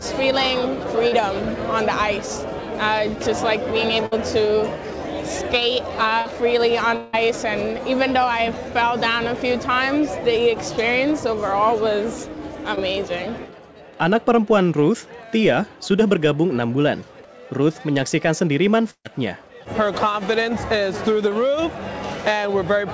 feeling freedom on the ice, uh, just like being able to skate uh, freely on ice. And even though I fell down a few times, the experience overall was amazing. Anak perempuan Ruth, Tia, sudah bergabung enam bulan. Ruth menyaksikan sendiri manfaatnya. Her confidence is through the roof, and we're very